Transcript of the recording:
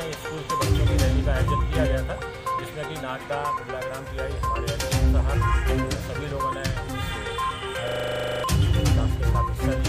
में स्कूल के बच्चों की रैली का आयोजन किया गया था जिसमें कि नागदा बिरला की आई हमारे सभी लोगों ने हिस्सा